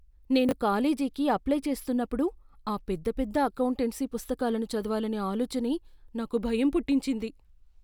నేను కాలేజీకి అప్లై చేస్తున్నప్పుడు ఆ పెద్ద పెద్ద అకౌంటెన్సీ పుస్తకాలను చదవాలనే ఆలోచనే నాకు భయం పుట్టించింది.